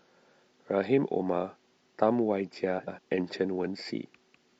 Rahim Omar Tam Wai Jia and Chen Wen Hsi